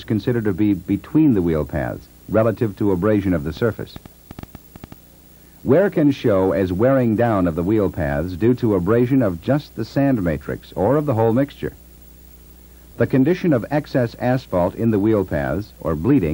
considered to be between the wheel paths relative to abrasion of the surface. Wear can show as wearing down of the wheel paths due to abrasion of just the sand matrix or of the whole mixture. The condition of excess asphalt in the wheel paths, or bleeding,